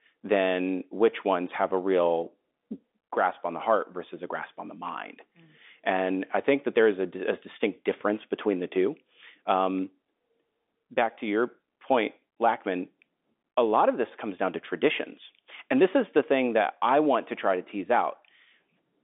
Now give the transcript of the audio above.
then which ones have a real grasp on the heart versus a grasp on the mind. Mm. And I think that there is a, a distinct difference between the two. Um, back to your point, Lackman, a lot of this comes down to traditions. And this is the thing that I want to try to tease out.